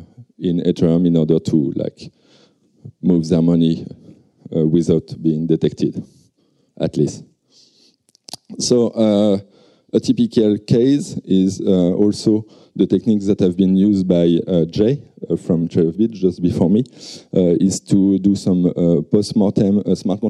in Ethereum in order to like move their money without being detected, at least. So a typical case is uh, also the techniques that have been used by uh, Jay uh, from Cherovit just before me, is to do some post-mortem smart